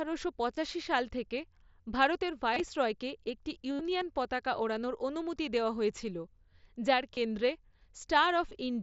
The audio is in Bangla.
পঁচাশি সাল থেকে, ভারতের ভাইসরয়কে একটি ইউনিয়ন পতাকা ওড়ানোর অনুমতি দেওয়া হয়েছিল যার কেন্দ্রে 'স্টার অফ